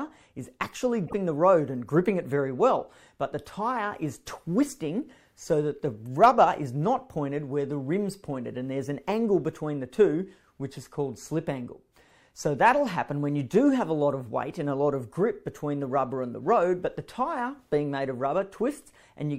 is actually gripping the road and gripping it very well, but the tire is twisting so that the rubber is not pointed where the rim's pointed and there's an angle between the two, which is called slip angle. So that'll happen when you do have a lot of weight and a lot of grip between the rubber and the road, but the tyre, being made of rubber, twists and you